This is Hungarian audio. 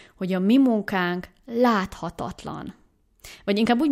hogy a mi munkánk láthatatlan. Vagy inkább úgy